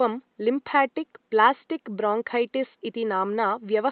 lymphatic plastic bronchitis इति नाम्ना